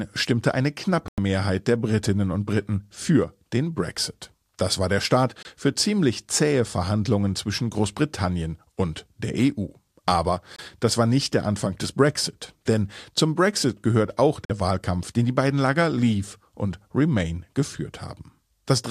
stimmte eine knappe Mehrheit der Britinnen und Briten für den Brexit. Das war der Start für ziemlich zähe Verhandlungen zwischen Großbritannien und der EU. Aber das war nicht der Anfang des Brexit, denn zum Brexit gehört auch der Wahlkampf, den die beiden Lager Leave und Remain geführt haben. Das